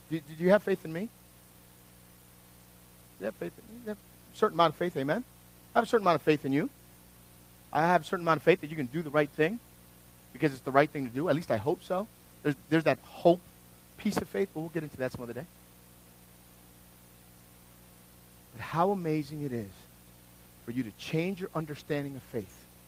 Do, you have faith in me? You have faith in me? You have a certain amount of faith. Amen? I have a certain amount of faith in you. I have a certain amount of faith that you can do the right thing because it's the right thing to do. At least I hope so. There's, there's that hope piece of faith, but we'll get into that some other day. But how amazing it is for you to change your understanding of faith